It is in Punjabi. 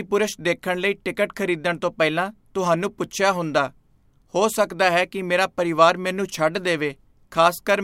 "ਆਦਿਪੁਰਸ਼" ਦੇਖਣ ਲਈ ਟਿਕਟ ਖ਼ਰੀਦਣ ਤੋਂ ਪਹਿਲਾਂ ਤੁਹਾਨੂੰ ਪੁੱਛਿਆ ਹੁੰਦਾ। ਹੋ ਸਕਦਾ ਹੈ ਕਿ ਮੇਰਾ ਪਰਿਵਾਰ ਮੈਨੂੰ ਛੱਡ ਦੇਵੇ, ਖ਼ਾਸਕਰ